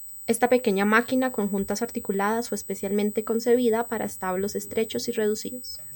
Esta pequeña máquina con juntas articuladas fue especialmente concebida para establos estrechos y reducidos.